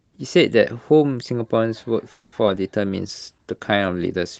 he said that whom Singaporeans vote for determines the kind of leaders